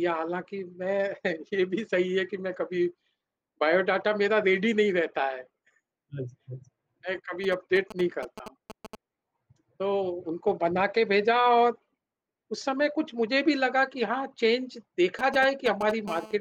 दिया हालांकि मैं ये भी सही है कि मैं कभी बायोडाटा मेरा रेडी नहीं रहता है मैं कभी अपडेट नहीं करता हूँ तो उनको बना के भेजा और उस समय कुछ मुझे भी लगा कि हाँ चेंज देखा जाए कि हमारी मार्केट